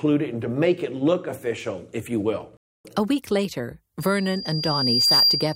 include it and to make it look official, if you will. A week later, Vernon and Donnie sat together